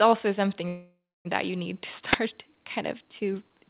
also something that you need to start kind of to